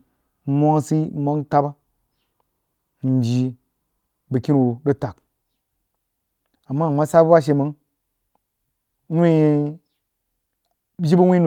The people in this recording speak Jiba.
nwang asəi nwang tabba njii bəjkini wuh rig tag a mah a rig sah buk bah she meng uhin jibə wuin